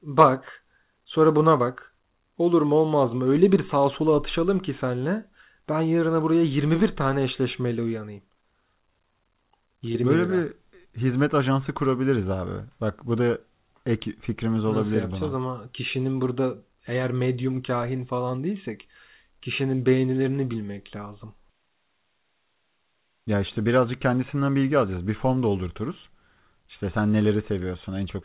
Bak Sonra buna bak. Olur mu olmaz mı? Öyle bir sağa sola atışalım ki senle. Ben yarına buraya 21 tane eşleşmeyle uyanayım. 20 Böyle lira. bir hizmet ajansı kurabiliriz abi. Bak bu da ek fikrimiz olabilir. Nasıl yapacağız buna. ama kişinin burada eğer medyum kahin falan değilsek kişinin beğenilerini bilmek lazım. Ya işte birazcık kendisinden bilgi alacağız. Bir form doldurturuz. İşte sen neleri seviyorsun? En çok